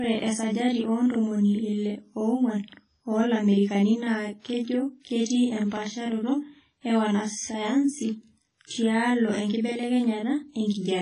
ore esajata oontomoni ile oongwan oolamerikani naa kejo ketii empaasharoto e wanasayansi tialo enkibelekenyata enkijiepe.